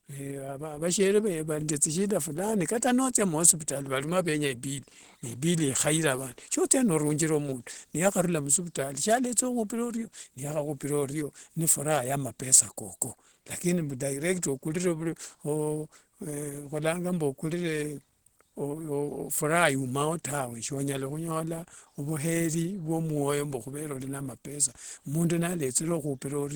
vashere vari ende tsishida fulani kata nothia muosivitali varimo venya ibill ni bill ikhaire avandu shothiaa norungira mundu niyakharula muosivitali siyaletsa khupira orio niyakhakhupira orio nifura ha ya mapesa koko lakini mbu director furaha yumao tawe sonyala khunyola vukheri vuomuoyo mbu khuvera ori na mapesa tawwe mundu nialethere khukhupira